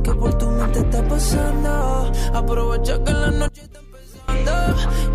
Aprovecha que la noche está empezando.